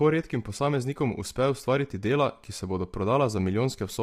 redkim posameznikom uspe ustvariti dela, ki se bodo prodala za milijonske